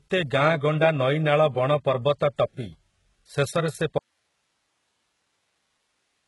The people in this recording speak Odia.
କେତେ ଗାଁ'ଗଣ୍ଡା ନଈନାଳ ବଣପର୍ବତ ଟପି, ଶେଷରେ ସେ